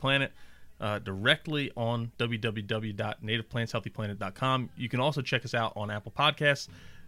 Planet. Uh, directly on www.nativeplants.healthyplanet.com. You can also check us out on Apple Podcasts,